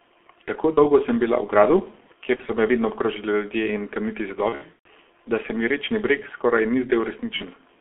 Tako dolgo sem bila v gradu, kjer so me vedno obkrožali ljudje in kamniti zidovi, da se mi rečni breg skoraj ni zdel resničen.